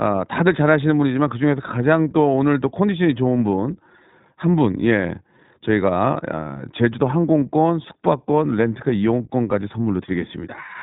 아, 다들 잘하시는 분이지만 그 중에서 가장 또 오늘 또 컨디션이 좋은 분, 한 분, 예. 저희가 아, 제주도 항공권, 숙박권, 렌트카 이용권까지 선물로 드리겠습니다.